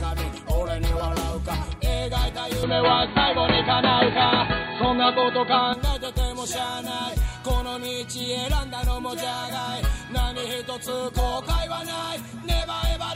神俺に笑うか描いた夢はなこと考えててもしゃあないこの道選んだのもじゃがい何一つ後悔はないネバエバ